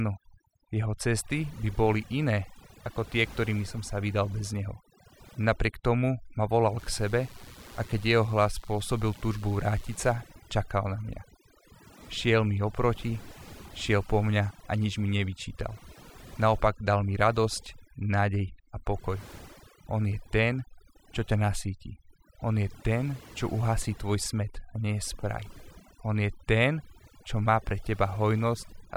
Áno, jeho cesty by boli iné ako tie, ktorými som sa vydal bez neho. Napriek tomu ma volal k sebe a keď jeho hlas spôsobil túžbu vrátiť sa, čakal na mňa. Šiel mi oproti, šiel po mňa a nič mi nevyčítal. Naopak dal mi radosť, nádej a pokoj. On je ten, čo ťa nasíti. On je ten, čo uhasí tvoj smet a nie je sprite. On je ten, čo má pre teba hojnosť a